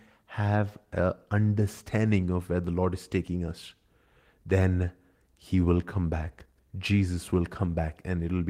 have a understanding of where the Lord is taking us, then he will come back. Jesus will come back and it'll be